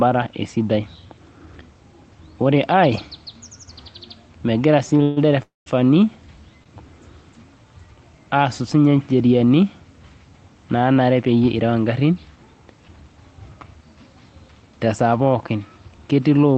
esidai. Ore aii megira sii ilderefani aass si ninye incheriani naanare peyie irau ingarrin te saa pookin. Ketii lookito